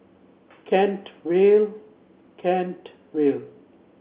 Kent Vale Kent Vale